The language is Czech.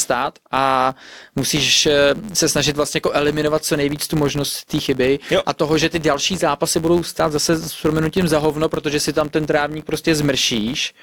stát a musíš eh, se snažit vlastně jako eliminovat co nejvíc tu možnost té chyby jo. a toho, že ty další zápasy budou stát zase s proměnutím za hovno, protože si tam ten trávník prostě zmršíš.